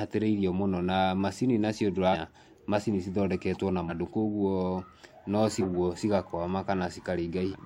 ahatĩrĩirio mũno na macini nacio ndũrakĩmenya macini cithondeketwo na andũ kũoguo, no ũguo cigakuama kana cikaringa ihiga